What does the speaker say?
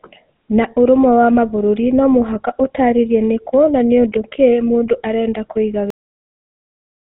Na ũrũmwe wa mabũrũri no mũhaka ũtarĩrie nĩkũ na nĩũndũ kĩ mũndũ arenda kũiga